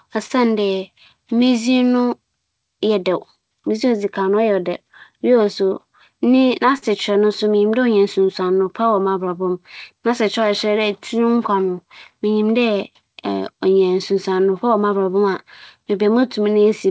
no, ͻbɛda edzi wͻ m'abrabͻ mu ntsi nnyɛ adze a